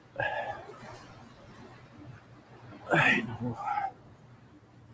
Ay, naku.